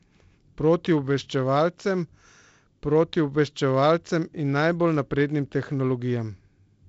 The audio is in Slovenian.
Proti obveščevalcem, protiobveščevalcem in najbolj naprednim tehnologijam?